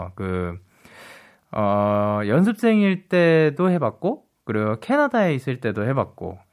그, 어, 연습생일 때도 해봤고, 그리고 캐나다에 있을 때도 해봤고,